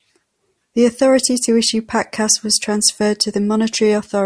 The authority to issue patacas was transferred to the Monetary Authority